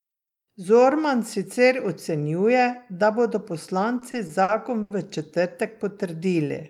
Zorman sicer ocenjuje, da bodo poslanci zakon v četrtek potrdili.